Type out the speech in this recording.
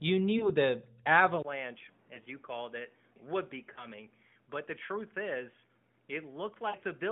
You knew the avalanche, as you called it, would be coming, but the truth is, it looked like the Bills